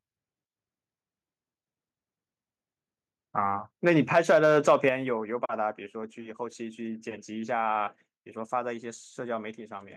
啊，那你拍出来的照片有有把它，比如说去后期去剪辑一下，比如说发在一些社交媒体上面